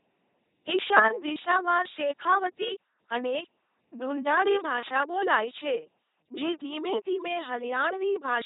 ઈશાન દિશામાં શેખાવતી અને ઢુંઢાડી ભાષા બોલાય છે, જે ધીમે ધીમે હરિયાણવી ભાષા